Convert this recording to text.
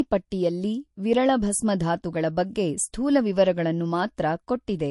ಪಟ್ಟಿಯಲ್ಲಿ ವಿರಳಭಸ್ಮಧಾತುಗಳ ಬಗ್ಗೆ ಸ್ಥೂಲ ವಿವರಗಳನ್ನು ಮಾತ್ರ ಕೊಟ್ಟಿದೆ.